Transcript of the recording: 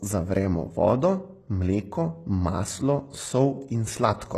zavremo vodo, mleko, maslo, sol in sladkor.